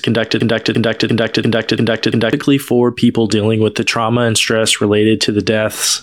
conducted specifically for people dealing with the trauma and stress related to the deaths